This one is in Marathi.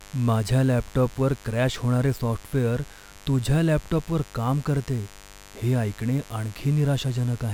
माझ्या लॅपटॉपवर क्रॅश होणारे सॉफ्टवेअर तुझ्या लॅपटॉपवर काम करतेय हे ऐकणे आणखी निराशाजनक